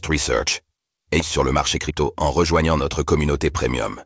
Research. Ayez sur le marché crypto en rejoignant notre communauté premium.